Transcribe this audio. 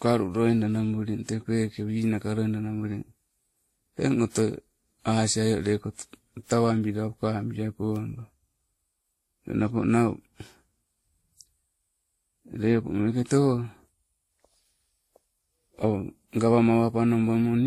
kalu loida nambuli tee peeke winaka loida nambuli, teng otoi asiaioleko tawambila ukawabiai pawango. Eng napo nau, leppo mekee tee oh gawama awe panobamo nii